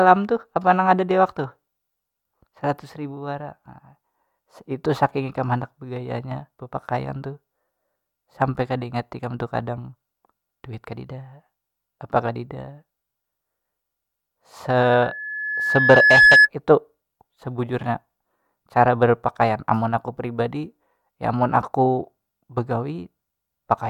am tu apa nang ada di awak tuh seratus ribu wara itu saking ikam handak begayanya bepakaian tu sampai kada ingat ikam tu kadang duit kadida apa kadida sese- berefek itu sebujurnya cara berpakaian amun aku pribadi ya mun aku begawi